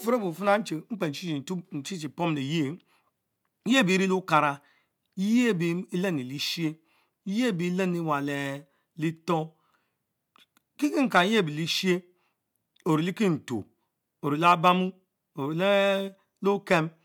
lebufurr ehk You fina mkpe kie chiechie pom le ye, yeh able inilan Okara yea ben lenni lisher Yea bie lenni wah letor, ken kikenkah yeah be un Leshien, orile kentus, orière albamu ariele okem,